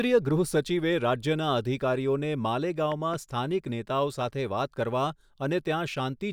ગૃહ સચિવે રાજ્યના અધિકારીઓને માલેગાંવમાં સ્થાનિક નેતાઓ સાથે વાત કરવા અને ત્યાં શાંતિ